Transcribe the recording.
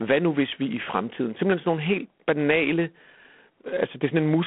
hvad nu hvis vi i fremtiden, simpelthen sådan nogle helt banale altså, det er sådan en